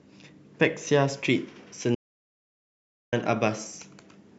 Peck Seah Street Sentul Jalan Asas